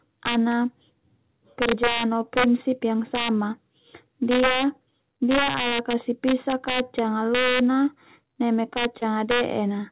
ana kerja no prinsip yang sama, ndia ndia ala kasi pisah kacang a lon a neme kacang a de'en a